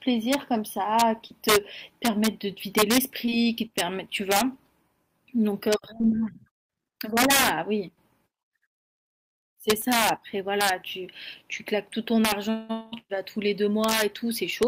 plaisirs comme ça qui te permettent de te vider l'esprit, qui te permettent, tu vois. Donc, euh, voilà, oui. C'est ça, après voilà, tu, tu claques tout ton argent, tu vas tous les deux mois et tout, c'est chaud.